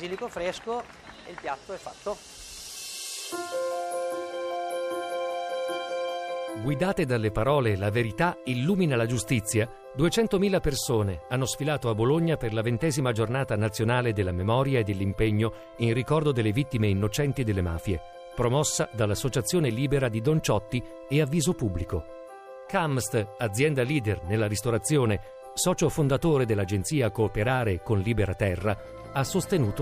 basilico fresco e il piatto è fatto. Guidate dalle parole La verità illumina la giustizia, 200.000 persone hanno sfilato a Bologna per la ventesima giornata nazionale della memoria e dell'impegno in ricordo delle vittime innocenti delle mafie, promossa dall'Associazione Libera di Don Ciotti e Avviso Pubblico. Camst, azienda leader nella ristorazione, socio fondatore dell'agenzia Cooperare con Libera Terra, ha sostenuto